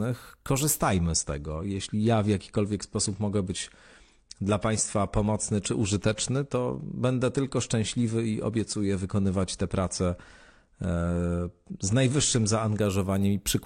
Korzystajmy z tego. Jeśli ja w jakikolwiek sposób mogę być dla Państwa pomocny czy użyteczny, to będę tylko szczęśliwy i obiecuję wykonywać tę pracę e, z najwyższym zaangażowaniem i